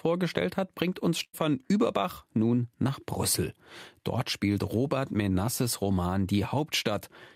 vorgestellt hat, bringt uns Stefan Überbach nun nach Brüssel. Dort spielt Robert Menasses Roman Die Hauptstadt,